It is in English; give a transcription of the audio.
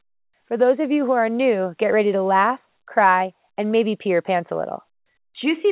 For those of you who are new, get ready to laugh, cry, and maybe pee your pants a little. Juicy